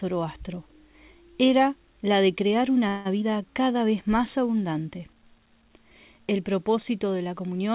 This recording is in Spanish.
Zoroastro. Era la de crear una vida cada vez más abundante. El propósito de la comunión